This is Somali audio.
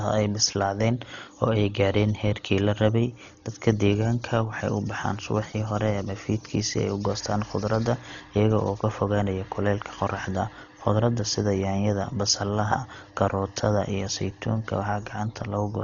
ay bislaadeen oo ay gaareen heerkii la rabay. Dadka deegaanka waxay u baxaan subaxii hore ama fiidkii si ay u goostaan khudradda iyaga oo ka fogaanaya kulaylka qorraxda. Khudradda sida yaanyada, basalaha, karootada iyo saytuunka waxaa gacanta lagu